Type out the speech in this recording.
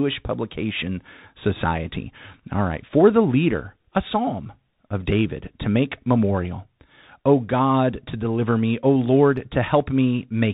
Publication Society. All right. For the leader, a psalm of David to make memorial. O God, to deliver me, O Lord, to help me, make